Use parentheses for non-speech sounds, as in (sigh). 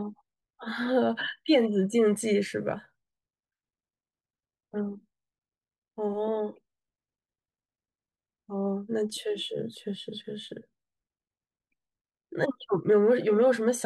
(laughs) 电子竞技是吧？嗯，哦哦，那确实确实确实。那你有有没有有没有什么想